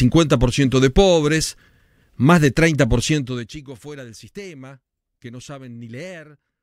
50% de pobres, más de 30% de chicos fuera del sistema, que no saben ni leer,